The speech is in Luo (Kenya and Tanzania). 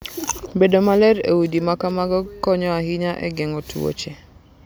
Bedo maler e udi ma kamago konyo ahinya e geng'o tuoche.